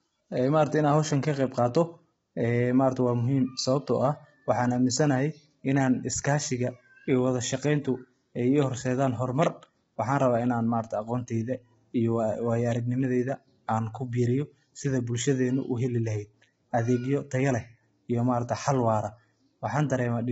nidaamka waxbarashada, waxayna door muhiim ah ka ciyaaraan horumarinta bulshada iyo mustaqbalka carruurta. Waxay si hagar la’aan ah u gudbiyaan aqoonta, xirfadaha, iyo anshaxa, iyagoo ardayda ku